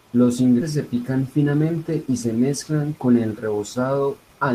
Los ingredientes se pican finamente y se mezclan con el rebozado